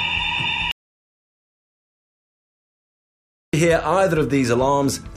hear either of these alarms,